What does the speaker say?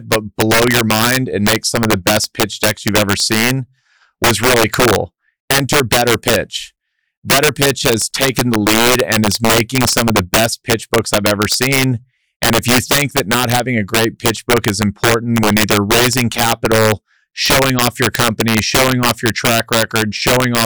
but blow your mind and make some of the best pitch decks you've ever seen was really cool. Enter Better Pitch. Better Pitch has taken the lead and is making some of the best pitch books I've ever seen. And if you think that not having a great pitch book is important when either raising capital, showing off your company, showing off your track record, showing off